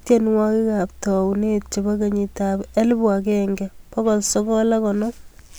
tyenwogik kab taunet chebo kenyitab elbu agenge bokol sogol ako konom